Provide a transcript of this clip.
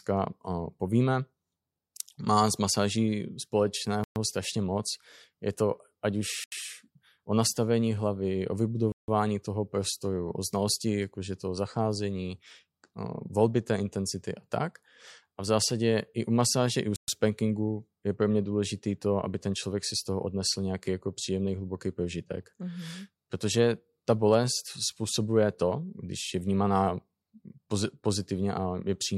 dneska o, povíme, má z masáží společného strašně moc. Je to ať už o nastavení hlavy, o vybudování toho prostoru, o znalosti jakože toho zacházení, volby té intenzity a tak. A v zásadě i u masáže, i u spankingu je pro mě důležité to, aby ten člověk si z toho odnesl nějaký jako příjemný, hluboký prožitek. Mm-hmm. Protože ta bolest způsobuje to, když je vnímaná pozitivně a je